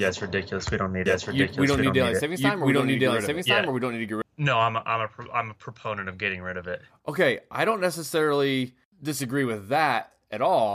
yeah it's ridiculous we don't need it you, we don't need daylight savings time or we don't need to get rid of it yeah no i'm a, I'm a i'm a proponent of getting rid of it okay i don't necessarily disagree with that at all